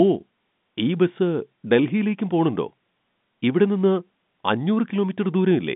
ഓ! ഈ ബസ് ഡൽഹിയിലേക്കും പോണുണ്ടോ? ഇവിടെ നിന്ന് അഞ്ഞൂറ് കിലോമീറ്റർ ദൂരമില്ലേ